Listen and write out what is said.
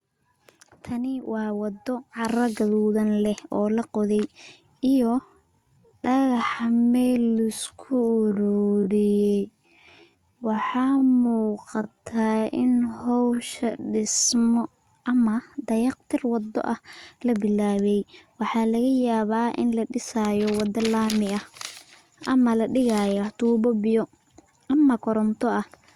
Taani wa wado caraa gadudan leh, oo lagoday iyo daqah mel liskuaruriyey, waxa mugataa in xowsha dismada ama dayaq tir wado ah labilabay, waxa lagayawaba in ladisayo wada lami ah, ama ladigayo tubaa, ama koronto ah,